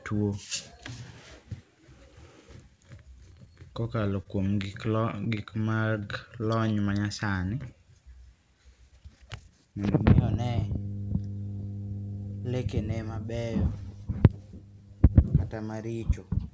jatuo kokalo gik lony ma nyasani mondo omi onee lekene maber kata maricho